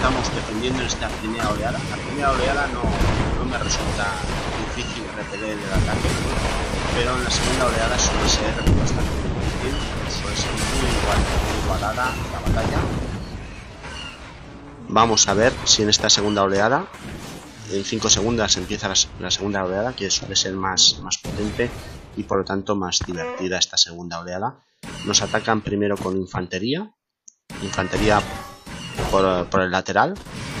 estamos defendiendo en esta primera oleada. La primera oleada no me resulta difícil repeler el ataque, pero en la segunda oleada suele ser bastante difícil, suele ser muy, igualada la batalla. Vamos a ver si en esta segunda oleada, en 5 segundos empieza la, la, segunda oleada, que suele ser más, más potente y por lo tanto más divertida esta segunda oleada. Nos atacan primero con infantería, infantería por, por el lateral,